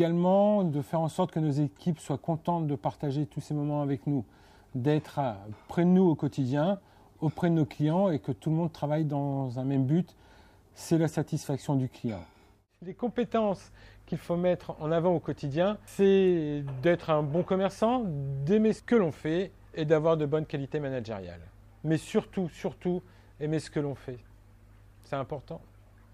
également de faire en sorte que nos équipes soient contentes de partager tous ces moments avec nous, d'être euh, près de nous au quotidien, auprès de nos clients et que tout le monde travaille dans un même but, c'est la satisfaction du client. Les compétences qu'il faut mettre en avant au quotidien, c'est d'être un bon commerçant, d'aimer ce que l'on fait et d'avoir de bonnes qualités managériales. Mais surtout, surtout, aimer ce que l'on fait. C'est important.